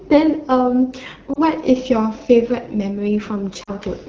then um what is your favourite memory from childhood